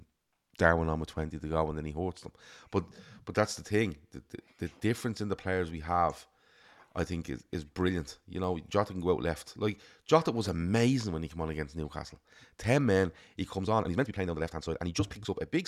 Darwin on with 20 to go and then he hurts them. But but that's the thing. The, the, the difference in the players we have, I think, is, is brilliant. You know, Jota can go out left. Like, Jota was amazing when he came on against Newcastle. 10 men, he comes on and he's meant to be playing down the left hand side and he just picks up a big